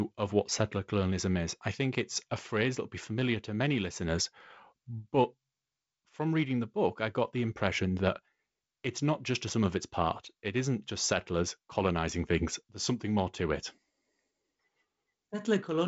of what settler colonialism is? I think it's a phrase that'll be familiar to many listeners, but from reading the book, I got the impression that it's not just a sum of its part. It isn't just settlers colonizing things. There's something more to it. Settler